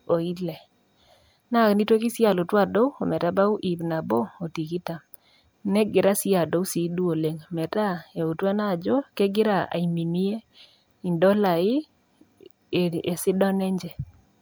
oile, na nitoki sii alotu adou ometabau iip nabo otikitam, negira si adou sii duo oleng ,metaa eutu ena ajo kegira aiminie indolai esidano enche